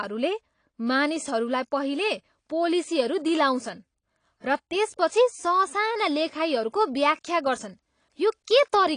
मानिसहरूलाई पहिले पोलिसीहरू दिलाउँछन् र त्यसपछि ससाना लेखाइहरूको व्याख्या गर्छन्। यो के तरिका